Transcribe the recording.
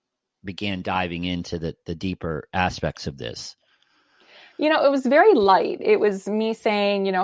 began diving into the the deeper aspects of this you know it was very light it was me saying you know